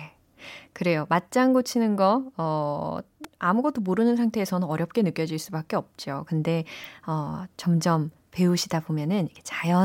그래요. 맞장구 치는 거, 어, 아무것도 모르는 상태에서는 어렵게 느껴질 수밖에 없죠. 근데, 어, 점점 배우시다 보면은